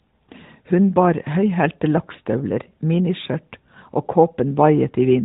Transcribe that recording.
Hun bar høyhælte lakkstøvler, miniskjørt, og kåpen vaiet i vinden.